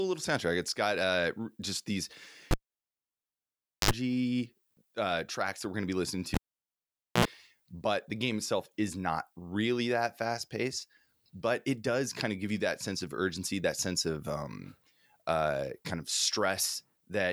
little soundtrack. It's got uh, just these, energy uh, tracks that we're going to be listening to But the game itself is not really that fast paced. But it does kind of give you that sense of urgency, that sense of um, uh, kind of stress that